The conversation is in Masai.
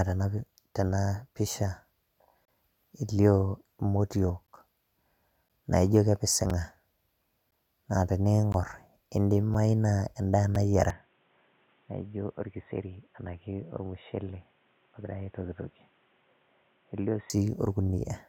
tena pisha, elioo imotiok naijo kepisinga. Naa teningor idimayu naa endaa nayiera naijo orkiseri anake ormushele ogirae aitokitokie .Elioo sii orkunia